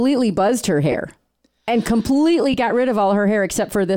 completely buzzed her hair and completely got rid of all her hair except for this